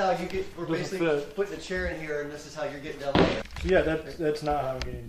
how you get. We're Doesn't basically fit. putting a chair in here, and this is how you're getting down there. Yeah, that, that's not how I'm getting